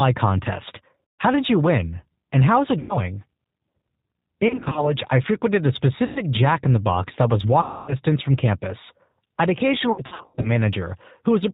contest. How did you win? And how's it going? In college, I frequented a specific jack in the box that was walking distance from campus. I'd occasionally talk with the manager, who was a